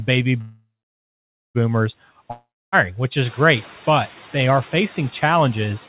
baby boomers retiring, which is great, but they are facing challenges